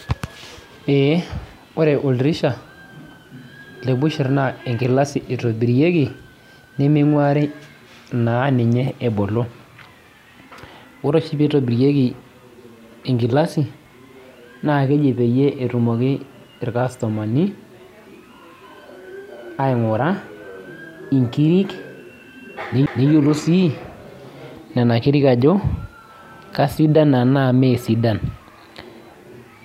Ee, ore oldirisha, le busher naa enkilasi itobirieki niming'uari naa ninye ebolo. Ore oshi pitobirieki enkilasi, na keji peyie etumoki irkastomani, aing'ura inkirik, neyiolou si nena kirik ajo, kesidan enaa mesidan.